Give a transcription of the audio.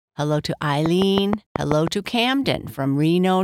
Hello to Eileen. Hello to Camden from Reno,